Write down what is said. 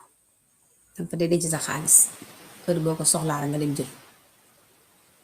Dañ fa dee denc sa xaalis, heure boo ko soxlaa rekk nga dem jël.